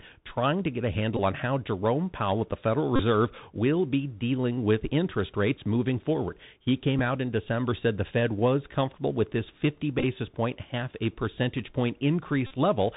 trying to get a handle on how Jerome Powell at the Federal Reserve will be dealing with interest rates moving forward. He came out in December said the Fed was comfortable with this 50 basis point, half a percentage point increase level.